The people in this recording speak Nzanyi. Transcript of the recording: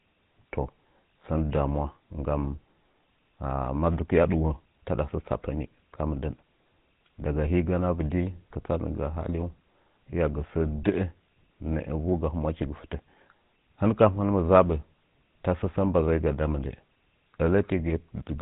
To sən damuna ndama ma dzɨkie a ɗuwo taɗa sə tsappə nii ka mɨdən. Diga hii ganə a vɨdi kɨtsadɨn gaa halengu sə də’ə nəə vuuga humwachingɨ fɨtə. Hɨn kam hɨn mɨ zabə tasə sə sam mbazaiga nda mɨndə. ələtiigɨye dɨga